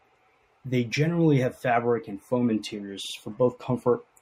They generally have fabric and foam interiors for both comfort